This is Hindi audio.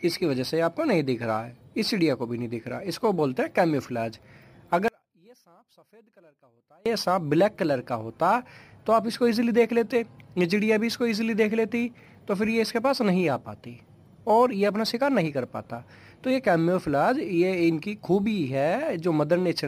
इसकी वजह से आपको नहीं दिख रहा है इस चिड़िया को भी नहीं दिख रहा है इसको बोलते हैं कैम्यूफ्लाज अगर ये सांप सफ़ेद कलर का होता ये सांप ब्लैक कलर का होता तो आप इसको ईजिली देख लेते ये चिड़िया भी इसको ईजिली देख लेती तो फिर ये इसके पास नहीं आ पाती और ये अपना शिकार नहीं कर पाता तो ये कैम्योफिलाज ये इनकी खूबी है जो मदर नेचर